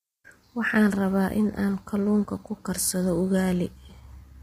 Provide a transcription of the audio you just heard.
Waxaan rabaa in aan kalluunka ku karsado ugali